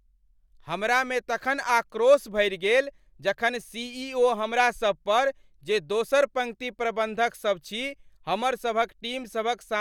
हमरामे तखन आक्रोश भरि गेल जखन सीईओ हमरासभ पर, जे दोसर पङ्क्ति प्रबंधकसभ छी, हमरसभक टीमसभक